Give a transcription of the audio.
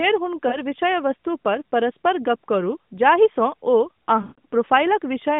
फेर हुनकर विषय वस्तु पर परस्पर गप करू जाहिसँ ओ अहाँक प्रोफाइलक विषयमे